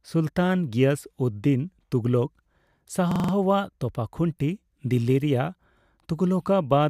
ᱥᱩᱞᱛᱟᱱ ᱜᱤᱭᱟᱥᱼᱩᱫᱽᱫᱤᱱ ᱛᱩᱜᱷᱞᱚᱠ ᱥᱟᱦᱚᱣᱟᱜ ᱛᱚᱯᱟᱠᱷᱩᱱᱴᱤ ᱫᱤᱞᱞᱤᱨᱮᱭᱟᱜ ᱛᱩᱜᱷᱚᱞᱚᱠᱟᱵᱟᱫ